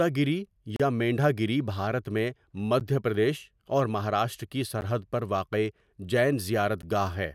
مکتاگیری یا مینڈھاگیری بھارت میں مدھیہ پردیش اور مہاراشٹر کی سرحد پر واقع جین زیارت گاہ ہے۔